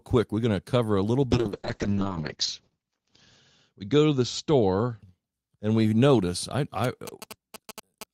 quick, we're going to cover a little bit of economics. We go to the store and we notice I I I